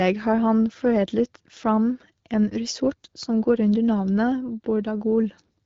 har han foredlet fram en rissort som går under navnet "Bordagol".